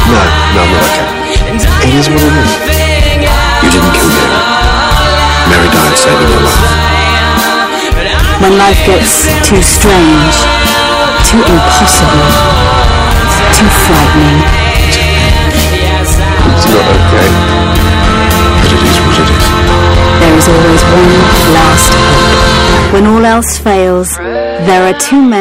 no, I'm not okay. It is what it is. You didn't kill Mary. Mary died saving your life. When life gets too strange, too impossible, too frightening. It's not okay. But it is what it is. There is always one last hope. When all else fails, there are two men